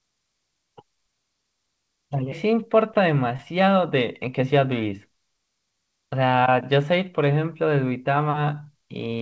Dale, sí importa demasiado de en qué ciudad vivís. O sea, yo soy, por ejemplo, de Duitama